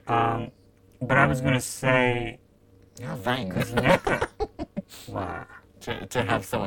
Um, but I was gonna say how vain because NECA. what? To, to have someone